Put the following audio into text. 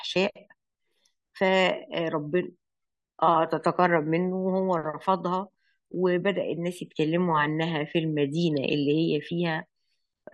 الفحشاء فربنا اه تتقرب منه وهو رفضها وبدأ الناس يتكلموا عنها في المدينة اللي هي فيها